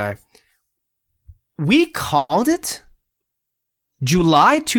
guy we called it July